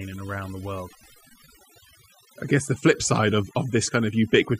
and around the world. I guess the flip side of, of this kind of ubiquity